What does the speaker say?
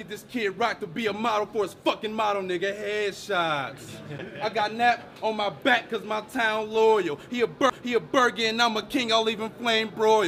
get this kid rock to be a model for his fucking model, nigga. Headshots. I got Nap on my back cause my town loyal. He a burger and I'm a king, I'll even flame broil.